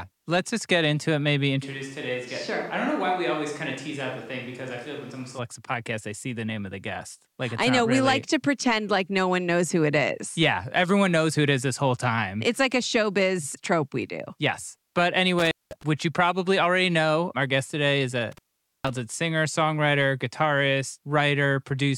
Let's just get into it. Maybe introduce today's guest. Sure. I don't know why we always kind of tease out the thing because I feel like when someone selects a podcast, I see the name of the guest. Like I know really... we like to pretend like no one knows who it is. Yeah, everyone knows who it is this whole time. It's like a showbiz trope we do. Yes, but anyways, which you probably already know, our guest today is a talented singer, songwriter, guitarist, writer, producer,